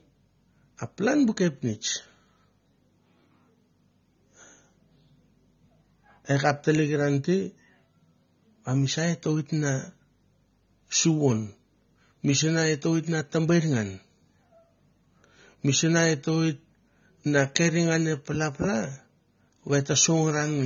a palan bu kepnits ekapteleknan te a misai ta wat na mi suon misna aterveatna suen a misa ater waitna suon mi misna atemborr ngan misna ate wait na kerry ra palapalan wet a sor va